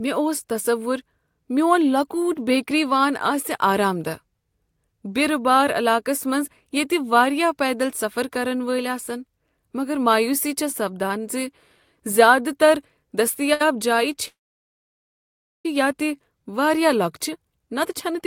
مےٚ اوس تصوُر میون لۄکٹ بیکری وان آسہ آرام دہ، بِرٕ بار علاقس منٛز ییٚتہ واریاہ پیدل سفر کرن وٲلۍ آسن، مگر مایوٗسی چھےٚ سپدان ز زیادٕ تر دستیاب جایہ چھ یا تہ واریاہ لۄکچہ نتہ چھنہ